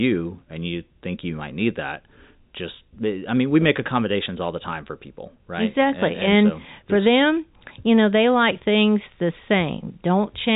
you and you think you might need that, just I mean, we make accommodations all the time for people, right? Exactly. And, and, and so for them, you know, they like things the same. Don't